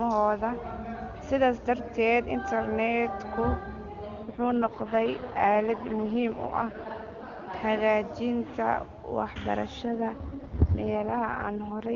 ilmahooda sidaas darteed Internet ku wxu noqday aalaad muhiim uu ah hagajiinta waxbarashada melaha aan horaay